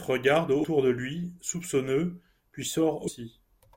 regarde autour de lui, soupçonneux, puis sort aussi.